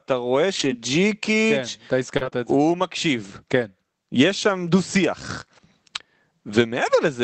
רואה שג'יקיץ'... כן, אתה הזכרת את זה. הוא מקשיב. כן. יש שם דו-שיח. ומעבר לזה,